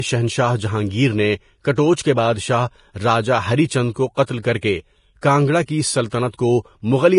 شہنشاہ جہانگیر نے کٹوچ کے بادشاہ راجا ہری چند کو قتل کر کے کانگڑا کی سلطنت کو مغلیہ